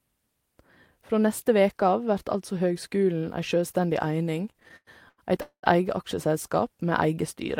Frå neste veke av vert altså høgskulen ei sjølvstendig eining , eit eige aksjeselskap med eige styre.